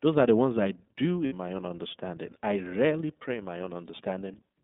those are the ones I do in my own understanding. I rarely pray my own understanding